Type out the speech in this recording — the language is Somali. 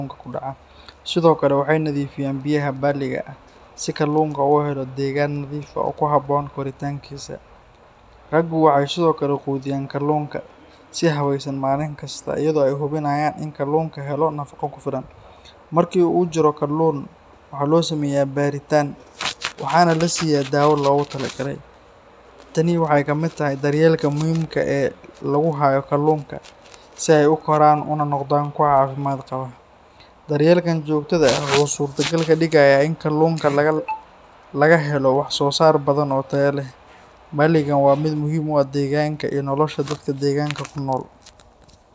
ku dhaca. Sidoo kale, waxay nadiifiyaan biyaha balliga si kalluunka u helo deegaan nadiif ah oo ku habboon koritaankiisa. Raggu waxay sidoo kale quudiyaan kalluunka si habeysan maalin kasta, iyadoo ay hubinayaan in kalluunka helo nafaqo ku filan. Markii uu jirro kalluun, waxaa loo sameeyaa baaritaan waxaana la siiyaa daawo loogu talagalay. Tani waxay ka mid tahay daryeelka muhiimka ah ee lagu hayo kalluunka si ay u koraan una noqdaan kuwo caafimaad qaba. Daryeelkan joogtada ah wuxuu suurtagal ka dhigayaa in kalluunka laga helo wax soo saar badan oo tayo leh. Balligan waa mid muhiim u ah deegaanka iyo nolosha dadka deegaanka ku nool.